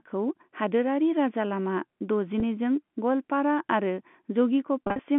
हादोरारि राजालामा द'जिनैजों ग'लपारा आरो ज'गिघ'पासिम